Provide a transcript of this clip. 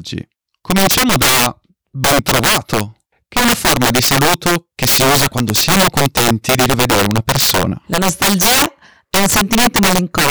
oggi. Cominciamo da bentrovato, che è una forma di saluto che si usa quando siamo contenti di rivedere una persona. La nostalgia è un sentimento malinconico